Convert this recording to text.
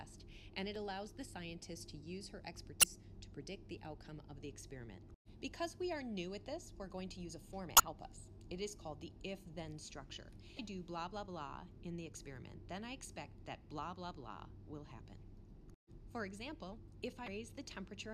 and it allows the scientist to use her expertise to predict the outcome of the experiment. Because we are new at this, we're going to use a format help us. It is called the if then structure. do blah blah blah in the experiment, then I expect that blah blah blah will happen. For example, if I raise the temperature